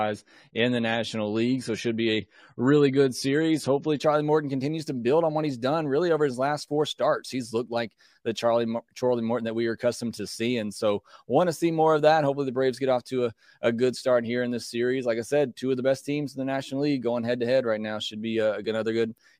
wise in the National League. So should be a really good series. Hopefully Charlie Morton continues to build on what he's done really over his last four starts. He's looked like the Charlie Charlie Morton that we are accustomed to seeing. So want to see more of that. Hopefully the Braves get off to a, a good start here in this series. Like I said, two of the best teams in the National League going head to head right now should be a, another good